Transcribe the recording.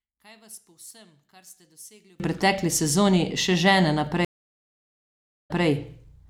Kaj vas po vsem, kar ste dosegli v pretekli sezoni, še žene naprej?